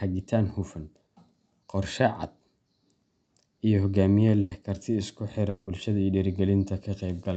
hagitaan hufan, qorshe cad, iyo hogaamiye leh karti isku xiridda bulshada iyo dhiirrigelinta ka qaybgalka.